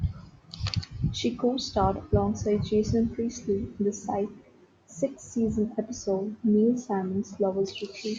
She co-starred alongside Jason Priestley in the "Psych" sixth-season episode, "Neil Simon's Lover's Retreat".